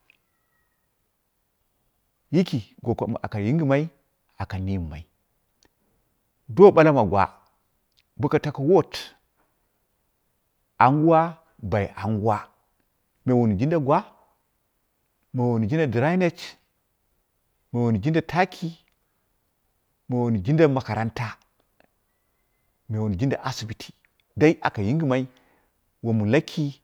yiki gokom aka yingɨma aka niima. Do ɓala ma gwa anguwa by anguwa, bo wun jinda gwa, bo wun jinda draindge, bowun jinda taki, bowun jinda makarata me wun jinda asibiti dai aka yingɨma wom laki